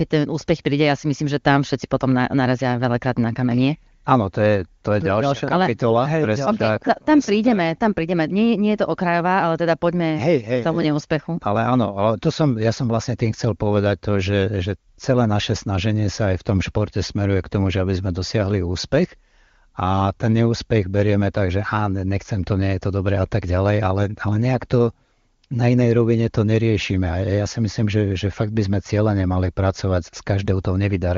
ten úspech príde, ja si myslím, že tam všetci potom na, narazia veľakrát na kamenie. Áno, to je, to je ďalšia, ďalšia kapitola. Hej, presne, okay, tak, tam prídeme, tam prídeme. Nie, nie je to okrajová, ale teda poďme hej, hej, k tomu neúspechu. Ale áno, ale to som, ja som vlastne tým chcel povedať to, že, že celé naše snaženie sa aj v tom športe smeruje k tomu, že aby sme dosiahli úspech a ten neúspech berieme tak, že á, nechcem to, nie je to dobré a tak ďalej, ale, ale nejak to na inej rovine to neriešime. A ja si myslím, že, že fakt by sme cieľene mali pracovať s každou tou nevydarenou